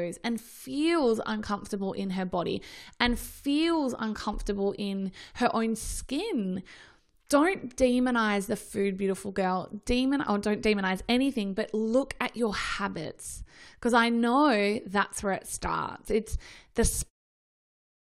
and feels uncomfortable in her body and feels uncomfortable in her own skin, don't demonize the food beautiful girl demon oh don't demonize anything but look at your habits because i know that's where it starts it's the spiral down